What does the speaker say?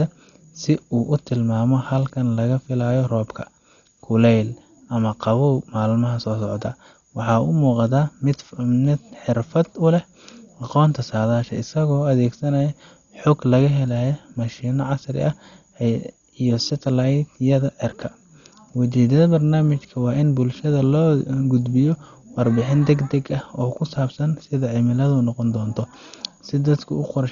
waana halka laga helo lakabka , kaas oo muhiim u ah ilaalinta noolaha dhulka ku nool. wuxuu nuugaa shucaaca ee ka imanaya qorraxda, isagoo ka hortagaya inuu waxyeelleeyo maqaarka iyo indhaha aadanaha iyo dhirta kale. In kasta oo aanu lahayn cimilo firfircoon sida , haddana waa meel muhiim ah oo lagala socdo isbedbedelka kulaylka caalamiga ah iyo